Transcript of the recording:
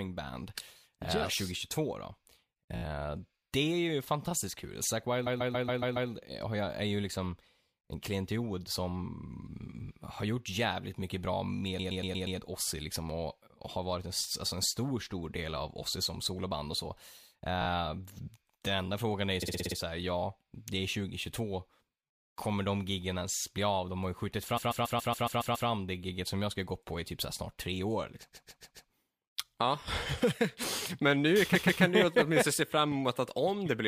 touringband eh, yes. 2022. Då. Eh, det är ju fantastiskt kul. Zack Wild är ju liksom en klientiod som har gjort jävligt mycket bra med Ozzy liksom och har varit en, alltså en stor, stor del av Ozzy som soloband och så. Eh, den enda frågan är så här, ja, det är 2022 kommer de giggen ens bli av? De har ju skjutit fram det giget som jag ska gå på i typ så snart tre år. Liksom. Ja, men nu kan du åtminstone se fram emot att om det